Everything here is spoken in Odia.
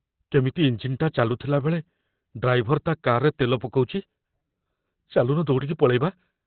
କେମିତି ଇଞ୍ଜିନ୍‌ଟା ଚାଲୁଥିଲା ବେଳେ ଡ୍ରାଇଭର ତା' କାର୍‌ରେ ତେଲ ପକଉଚି । ଚାଲୁନ ଦୌଡ଼ିକି ପଳେଇବା?